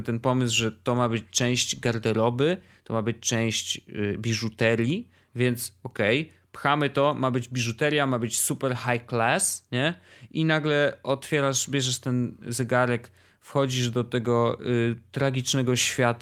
ten pomysł, że to ma być część garderoby, to ma być część y, biżuterii, więc okej, okay, pchamy to, ma być biżuteria, ma być super high class, nie? I nagle otwierasz, bierzesz ten zegarek, wchodzisz do tego y, tragicznego świata